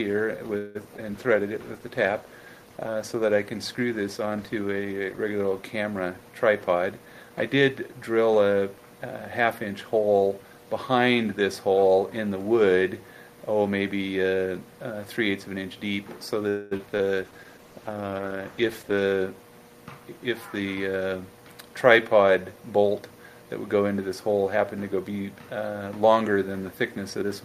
here with and threaded it with the tap uh, so that I can screw this onto a regular old camera tripod. I did drill a uh, half inch hole behind this hole in the wood, oh maybe uh, uh, three eighths of an inch deep, so that the uh, if the if the uh, tripod bolt that would go into this hole happened to go be uh, longer than the thickness of this